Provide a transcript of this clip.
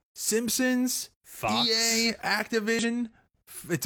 Simpsons, Fox. EA, Activision. It's